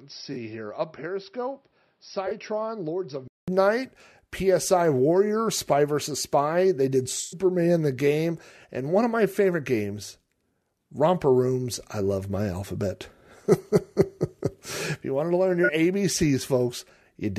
let's see here, Up Periscope, Psytron, Lords of Midnight, PSI Warrior, Spy vs. Spy. They did Superman the game, and one of my favorite games, Romper Rooms. I love my alphabet. if you wanted to learn your ABCs, folks, you